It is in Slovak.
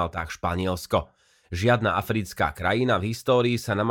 penáltách Španielsko. Žiadna africká krajina v histórii sa na